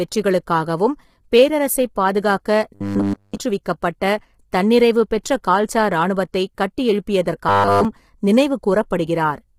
வெற்றிகளுக்காகவும், பேரரசைப் பாதுகாக்க நன்கு பயிற்றுவிக்கப்பட்ட, தன்னிறைவு பெற்ற கால்சா இராணுவத்தை கட்டியெழுப்பியதற்காகவும் நினைவுகூரப்படுகிறார்.